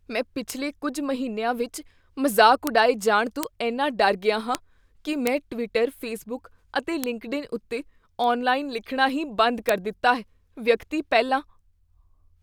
ਮੈਂ ਪਿਛਲੇ ਕੁੱਝ ਮਹੀਨਿਆਂ ਵਿੱਚ ਮਜ਼ਾਕ ਉਡਾਏ ਜਾਣ ਤੋਂ ਇੰਨਾ ਡਰ ਗਿਆ ਹਾਂ ਕੀ ਮੈਂ ਟਵਿੱਟਰ, ਫੇਸਬੁੱਕ ਅਤੇ ਲਿੰਕਡਇਨ ਉੱਤੇ ਔਨਲਾਈਨ ਲਿਖਣਾ ਹੀ ਬੰਦ ਕਰ ਦਿੱਤਾ ਹੈ ਵਿਅਕਤੀ ਪਹਿਲਾ